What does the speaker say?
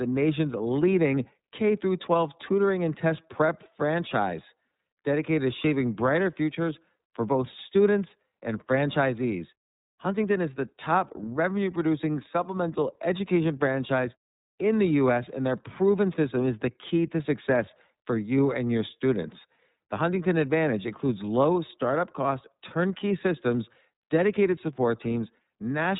the nation's leading K 12 tutoring and test prep franchise, dedicated to shaping brighter futures for both students and franchisees. Huntington is the top revenue producing supplemental education franchise in the U.S., and their proven system is the key to success for you and your students. The Huntington Advantage includes low startup cost, turnkey systems, dedicated support teams, national